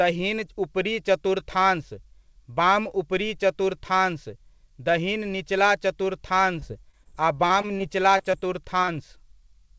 दहिन ऊपरी चतुर्थांश, बाम ऊपरी चतुर्थांश, दहिन निचला चतुर्थांश आ बाम निचला चतुर्थांश।